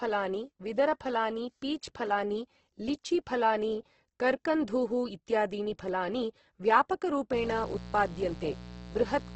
विदरफलानि, peach फलानि, lychee फलानि, कर्कन्धूः इत्यादीनि फलानि व्यापकरूपेण उत्पाद्यन्ते, बृहत्